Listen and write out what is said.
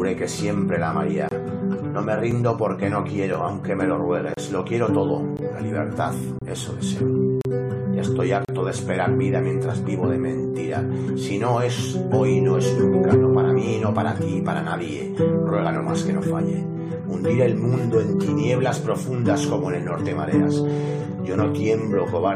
que siempre la amaría. No me rindo porque no quiero, aunque me lo ruegues. Lo quiero todo, la libertad, eso deseo. Ya estoy harto de esperar vida mientras vivo de mentira. Si no es hoy, no es nunca para ti para nadie. Ruega no más que no falle. Hundir el mundo en tinieblas profundas como en el norte mareas. Yo no tiemblo, cobarde.